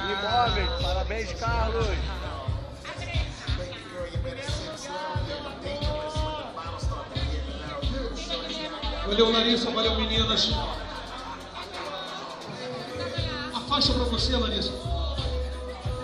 Imóveis. Parabéns, Carlos. Valeu, Larissa. Valeu, meninas. A faixa para você, Larissa.